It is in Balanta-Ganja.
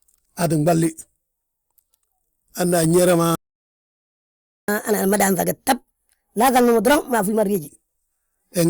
aa ttin ɓalini hande anñeera ma, hana anmadan ŧaga tab. Nda aŧag ma mo, doroŋ ma afúli ma nriiji, he